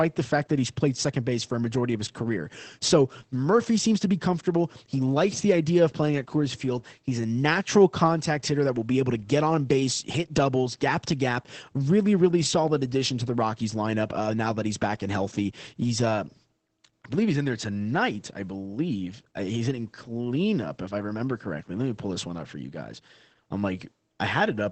the fact that he's played second base for a majority of his career. So Murphy seems to be comfortable. He likes the idea of playing at Coors Field. He's a natural contact hitter that will be able to get on base, hit doubles, gap to gap. Really, really solid addition to the Rockies lineup uh, now that he's back and healthy. He's uh, I believe he's in there tonight. I believe uh, he's in cleanup, if I remember correctly. Let me pull this one up for you guys. I'm like, I had it up